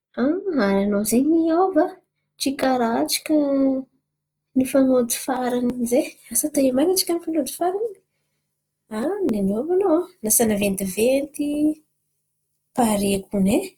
Àry anô zen̈y niôva tsy karà tsika fanôjy farany in̈y zay asa taia marin̈y antsika fanôjy farany in̈y niova anô lasa naventiventy. Pare kone